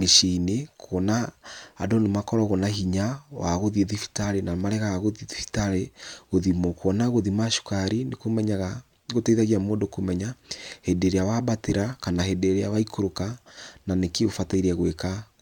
mĩciĩ-inĩ kuona andũ nĩmakoragwo na hinya wa gũthiĩ thibitarĩ, na nĩ maregaga gũthiĩ thibitarĩ gũthimwo, kuona gũthimwo cukari nĩkũmenyaga, nĩkũteithagia mũndũ kũmenya hĩndĩ ĩrĩa wabatĩra, kana hĩndĩ ĩrĩa waikũrũka na nĩkĩĩ ũbataire gwĩka ,